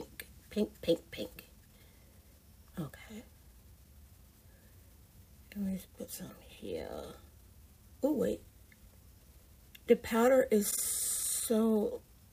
pink, pink, pink, pink. Okay. Let me just put some here. Oh, wait. The powder is so